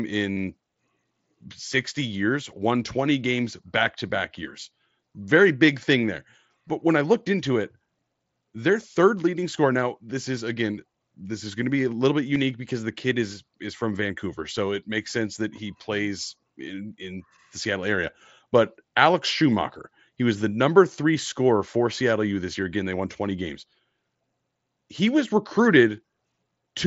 in 60 years won 20 games back to back years. Very big thing there. But when I looked into it, their third leading scorer. Now, this is again, this is going to be a little bit unique because the kid is is from Vancouver, so it makes sense that he plays in in the Seattle area. But Alex Schumacher, he was the number three scorer for Seattle U this year. Again, they won 20 games. He was recruited to